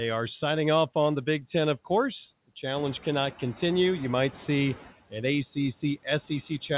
they are signing off on the Big Ten, of course. The challenge cannot continue. You might see an ACC SEC